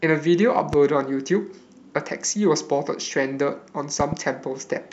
in a video uploaded on a taxi was spotted stranded on some temple steps